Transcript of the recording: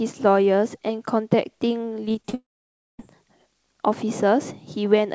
his lawyer and contacting Lithuanian officials he went